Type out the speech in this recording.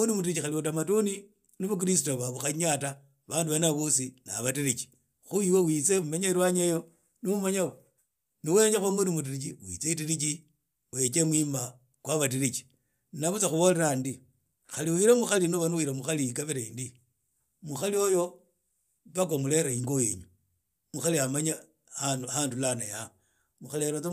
mundu mudiriji wa kitamaduni na bakristayo babukhanya ta bandu aba bosi ni abadiriji khu ibe utsi umenye ilwanyi eyo ni umanyi ni wenya khuba mundu mudiriji witse mu mwima khwa badiriji na butsa khubolela ndi khali uhile mkhali nuba uhile mkhari mu yi khabire indi mukhari oyo umelere ingo mukhari amanye ha urhula ni yaha utarhela tsa